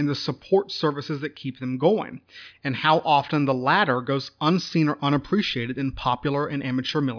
and the support services that keep them going, and how often the latter goes unseen or unappreciated in popular and amateur